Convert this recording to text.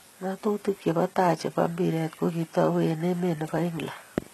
Ngatutik che bo tai che bo mpiree ko kitou eng emet ne bo England.